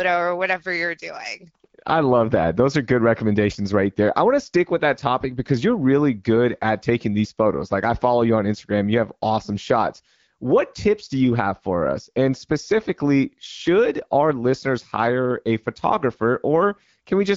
or whatever you're doing. I love that. Those are good recommendations right there. I want to stick with that topic because you're really good at taking these photos. Like I follow you on Instagram, you have awesome shots. What tips do you have for us? And specifically, should our listeners hire a photographer or can we just,